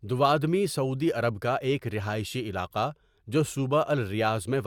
Dawadmi سعودی عرب کا ایک رہائشی علاقہ جو صوبہ الریاض میں